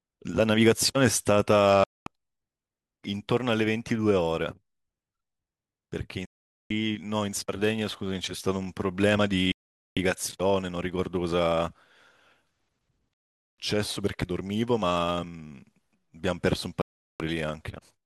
La navigazione è stata intorno alle 22 ore. Perché in Sicilia, no, in Sardegna, scusami, c'è stato un problema di navigazione, non ricordo cosa successo perché dormivo, ma mh, abbiamo perso un paio ore lì anche.